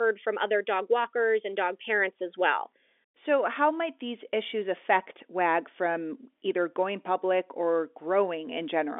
heard from other dog walkers and dog parents as well. So, how might these issues affect WAG from either going public or growing in general?